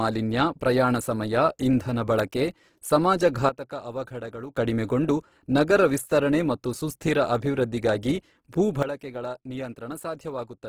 ವಾಯುಮಾಲಿನ್ಯ, ಪ್ರಯಾಣ ಸಮಯ, ಇಂಧನ ಬಳಕೆ, ಸಮಾಜಘಾತಕ ಅವಘಡಗಳು ಕಡೆಮೆಗೊಂಡು ನಗರ ವಿಸ್ತರಣೆ ಮತ್ತು ಸುಸ್ಥಿರ ಅಭಿವೃದ್ಧಿಗಾಗಿ ಭೂ ಬಳಕೆಗಳ ನಿಯಂತ್ರಣ ಸಾಧ್ಯವಾಗುತ್ತದೆ.